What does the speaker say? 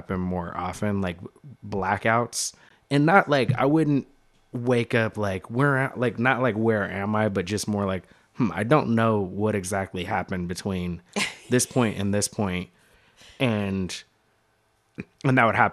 happen more often, like blackouts. And not like I wouldn't wake up like where like not like where am I, but just more like hmm, I don't know what exactly happened between this point and this point, and and that would happen